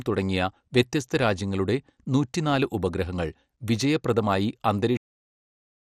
തുടങ്ങിയ വ്യത്യസ്ത രാജ്യങ്ങളുടെ നൂറ്റിനാല് ഉപഗ്രഹങ്ങൾ വിജയപ്രദമായി അന്തരീക്ഷത്തിലേക്ക് വിക്ഷേപിച്ചിരിക്കുന്നു.